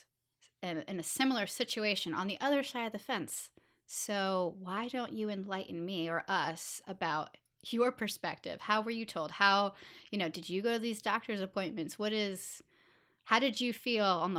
in, in a similar situation on the other side of the fence. So why don't you enlighten me or us about your perspective? How were you told? How, you know, did you go to these doctor's appointments? What is, how did you feel on the